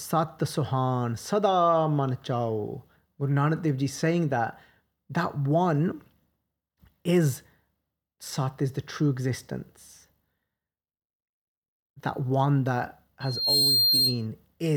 Sat Suhan, Sada Manachao, Guru Nanak Dev Ji saying that that one is Sat is the true existence. That one that has always been